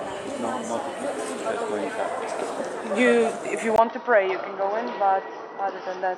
You, if you want to pray, you can go in, but other than that,